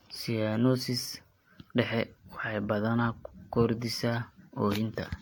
Cyanosis dhexe waxay badanaa ku kordhisaa oohinta.